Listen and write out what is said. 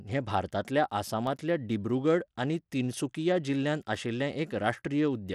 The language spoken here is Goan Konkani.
हें भारतांतल्या आसामांतल्या डिब्रुगड आनी तिनसुकिया जिल्ह्यांत आशिल्लें एक राश्ट्रीय उद्यान.